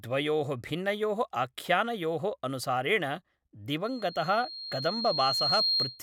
द्वयोः भिन्नयोः आख्यानयोः अनुसारेण, दिवङ्गतः कदम्बवासः